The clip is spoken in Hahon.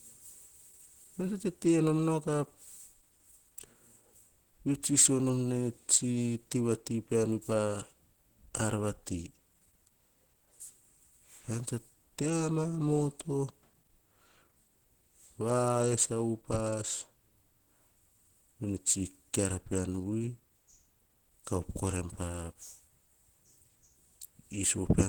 pean tsa tete nom nao, ka vets sisio nom nao e tsi tiva pear va ar vati ean tsa te amamoto va esa upas mene tsi keara pean vui, ka op koraim pa iso pean